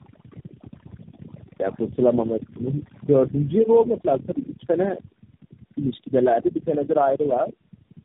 Yani kurtulamamasının dördüncü yılı olması lazım. Tabii 3 sene ilişkidelerdi. Bir senedir ayrılar